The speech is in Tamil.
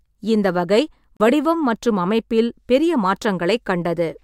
இந்த வகை வடிவம் மற்றும் அமைப்பில் பெரிய மாற்றங்களைக் கண்டது.